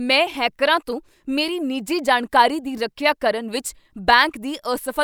ਮੈਂ ਹੈਕਰਾਂ ਤੋਂ ਮੇਰੀ ਨਿੱਜੀ ਜਾਣਕਾਰੀ ਦੀ ਰੱਖਿਆ ਕਰਨ ਵਿੱਚ ਬੈਂਕ ਦੀ ਅਸਫ਼ਲਤਾ